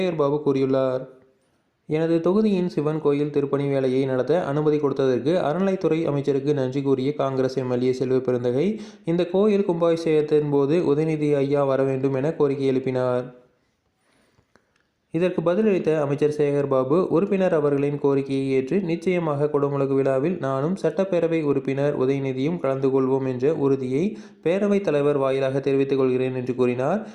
சேகர்பாபு கூறியுள்ளார் எனது தொகுதியின் சிவன் கோயில் திருப்பணி வேலையை நடத்த அனுமதி கொடுத்ததற்கு அறநிலைத்துறை அமைச்சருக்கு நன்றி கூறிய காங்கிரஸ் எம்எல்ஏ செல்வ பெருந்தகை இந்த கோயில் கும்பாபிஷேகத்தின் போது உதயநிதி ஐயா வர வேண்டும் என கோரிக்கை எழுப்பினார் இதற்கு பதிலளித்த அமைச்சர் சேகர்பாபு உறுப்பினர் அவர்களின் கோரிக்கையை ஏற்று நிச்சயமாக குடமுழக்கு விழாவில் நானும் சட்டப்பேரவை உறுப்பினர் உதயநிதியும் கலந்து கொள்வோம் என்ற உறுதியை பேரவைத் தலைவர் வாயிலாக தெரிவித்துக் கொள்கிறேன் என்று கூறினார்